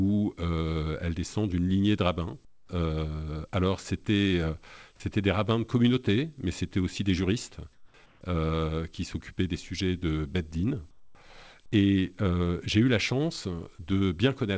où euh, elle descend d'une lignée de rabbins. Euh, alors euh, c'était des rabbins de communauté, mais c'était aussi des juristes qui s'occupaient des sujets de Beddin. Et j'ai eu la chance de bien connaître